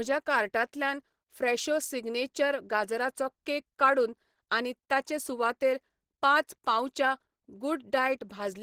म्हज्या कार्टांतल्यान Fresho signature गाजराचो केक काडून आनी ताचे सुवातेर पांच पाउचां गुडडाएट भाजलेले